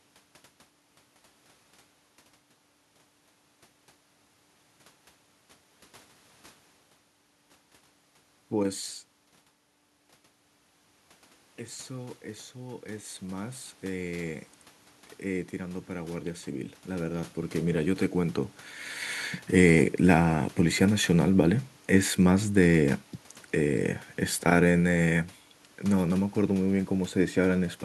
Pues... Eso, eso es más eh, eh, tirando para Guardia Civil, la verdad, porque mira, yo te cuento, eh, la Policía Nacional, ¿vale? Es más de eh, estar en... eh, no, no me acuerdo muy bien cómo se decía ahora en